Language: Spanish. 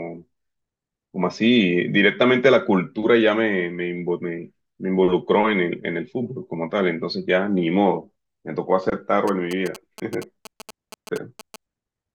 como así, directamente la cultura ya me, me, invo- me- me involucró en el, en el fútbol como tal. Entonces ya ni modo, me tocó aceptarlo en mi vida.